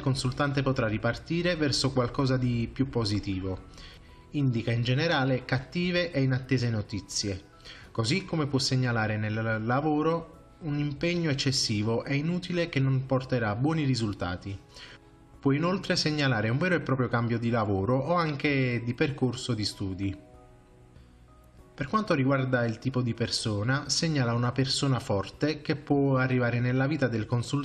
consultante potrà ripartire verso qualcosa di più positivo. Indica in generale cattive e inattese notizie, così come può segnalare nel lavoro un impegno eccessivo e inutile che non porterà buoni risultati. Può inoltre segnalare un vero e proprio cambio di lavoro o anche di percorso di studi. Per quanto riguarda il tipo di persona, segnala una persona forte che può arrivare nella vita del consultante